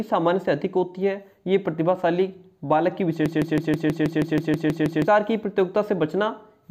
सामान्य से अधिक होती है ये प्रतिभाशाली बालक की विशेषता प्रकार की प्रतियोगिता से बचना